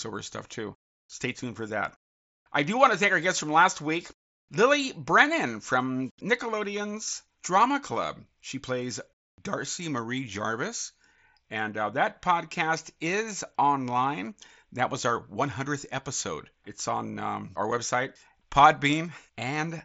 voiceover stuff, too. Stay tuned for that. I do want to thank our guest from last week, Lily Brennan from Nickelodeon's Drama Club. She plays Darcy Marie Jarvis. And uh, that podcast is online. That was our 100th episode. It's on um, our website, Podbean, and